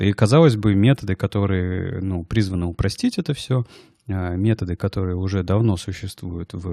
и, казалось бы, методы, которые, ну, призваны упростить это все, а, методы, которые уже давно существуют в